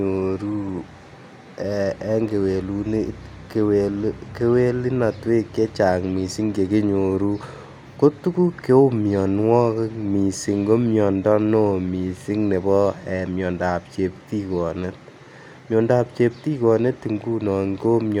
nekinyoru en kewelunotwek chechang missing che kinyoru ko tuguk che uu mionwokik missing ko miondo ne missing nebo miondap cheptigonet, miondap cheptigonet ngunon ko